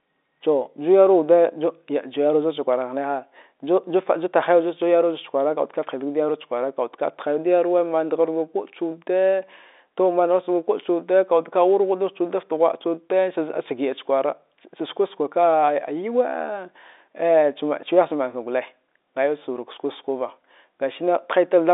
To ju yuwa wude ju ju tse kwara ni hine g ha? Ju taghaya, ju yerwa zudu ce kwara, tighi wude da yerwa manda har kube, kube ce wude to tse mana mani chu kube ci wude, ku ba cka wur hu wude da fta ghwa'a ce, ghwa'ace wude ce zida gida ta kwara, cece skwa da skwa a yure kube ckwaka yuwe ay a wi ce manka gwre a wura ce skwa skwa va gashi tighe tiga